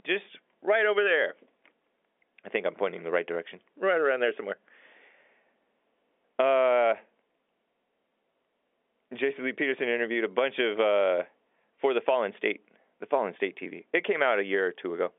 Just right over there. I think I'm pointing the right direction, right around there somewhere. Uh, Jason Lee Peterson interviewed a bunch of uh, for the Fallen State, the Fallen State TV. It came out a year or two ago.